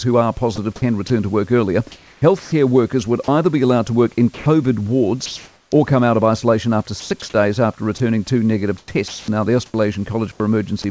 who are positive can return to work earlier. Healthcare workers would either be allowed to work in COVID wards or come out of isolation after six days after returning two negative tests. Now, the Australasian College for Emergency